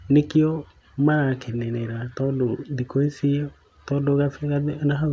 nĩkĩo marakenerera tondũ thikũ ici, tondũ na hau